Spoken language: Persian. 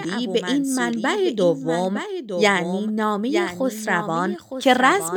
ابو منصوری به این منبع دوم یعنی نامه خسروان